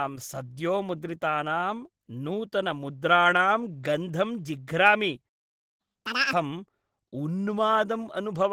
सद्योमुद्रितानां नूतनमुद्राणां गन्धं जिघ्रामि तदा अहं उन्मादं